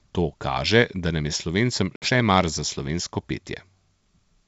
To kaže, da nam je slovencem še mar za slovensko petje.